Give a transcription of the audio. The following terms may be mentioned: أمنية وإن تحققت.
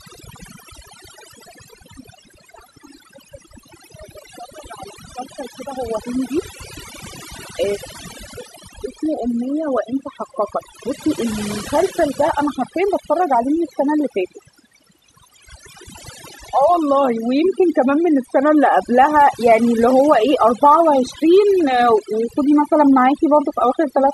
أه لا شدتني قوي انت عارفة انا الفترة دي آه، بتفرج على مسلسل كده هو هندي أه اسمه أمنية وإن تحققت بصي المسلسل ده انا حرفيا بتفرج عليه من السنة اللي فاتت اه والله ويمكن كمان من السنة اللي قبلها يعني اللي هو ايه 24 آه، وخدي مثلا معاكي برضو في اواخر